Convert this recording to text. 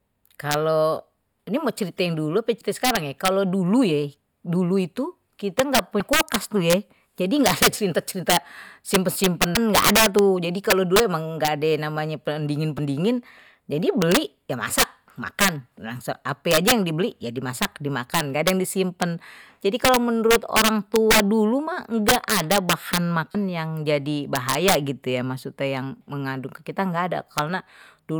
Kalo ini mau ceritain dulu ape yang sekarang ye, kalau dulu ya dulu itu kita nggak punya kulkas ye jadi nggak ada cerita cerita simpen simpen nggak ada tuh jadi kalau dulu emang nggak ada yang namanya pendingin pendingin jadi beli ya masak makan ape aje, yang dibeli ya dimasak dimakan enggak ada yang disimpen, jadi kalau menurut orang tua dulu mah enggak ada bahan makanan yang jadi bahaya gitu ya maksudnya yang mengandung kita nggak ada karena dulu